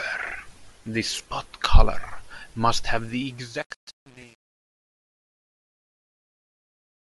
the spot color must have the exact name "All".